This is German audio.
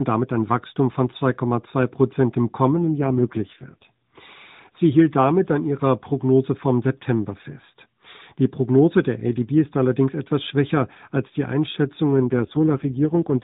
und damit ein Wachstum von 2,2 Prozent im kommenden Jahr möglich wird. Sie hielt damit an ihrer Prognose vom September fest. Die Prognose der ADB ist allerdings etwas schwächer als die Einschätzungen der Solarregierung und